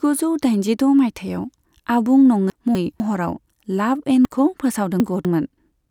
जिगुजौ दाइनजिद' मायथाइयाव आबुं नङै महराव लाभ एन्ड ग'डखौ फोसावदोंमोन,